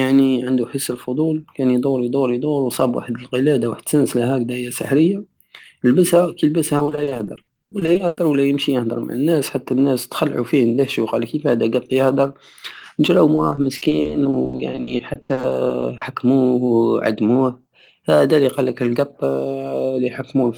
يعني عندو حس الفضول كان يدور يدور يدور وصاب واحد القلادة واحد السنسلة هكدا سحرية لبسها كي لبسها ولا يهدر ولا يمشي ويهدر مع الناس حتى الناس تخلعو فيه ندهشو قالك كيفاه هدا قط يهدر جراو موراه مسكين ويعني حتى حكموه وعدموه هدا الي قالك القط الي حكمو